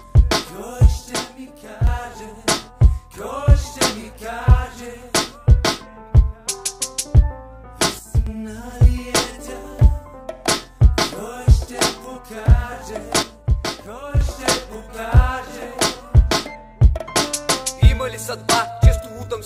Кой ще ми каже? Кой ще ми каже? Истина ли е тя? Кой ще покаже? Кой ще покаже? Има ли съдба? Често лутам